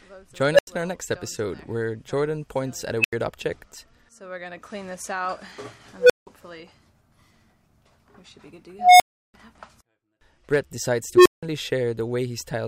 Join in our next episode where Jordan points at a weird object. So we're gonna clean this out and hopefully we should be good to go. what happens. Brett decides to finally share the way he styles